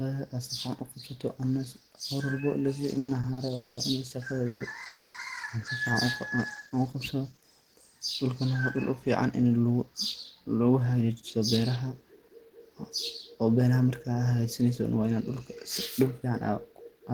shaqadheda aad sufican ufahanto si oo dulkana fafahin deerad oo kabixisa, si oo waxberashadhada uu